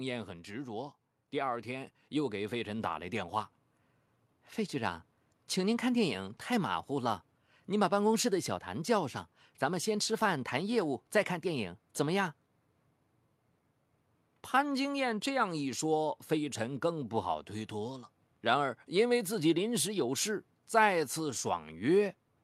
艳很执着，第二天又给费晨打来电话。费局长，请您看电影太马虎了。您把办公室的小谭叫上，咱们先吃饭谈业务，再看电影，怎么样？潘金燕这样一说，费晨更不好推脱了。然而，因为自己临时有事，再次爽约。